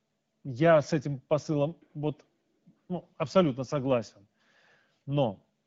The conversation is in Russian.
Я с этим посылом вот ну, абсолютно согласен. Но